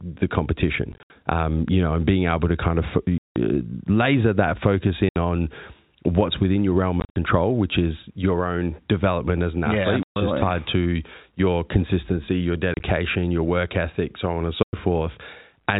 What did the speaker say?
the competition um, you know and being able to kind of fo- uh, laser that focus in on what's within your realm of control which is your own development as an athlete yeah, which is tied to your consistency your dedication your work ethic so on and so forth and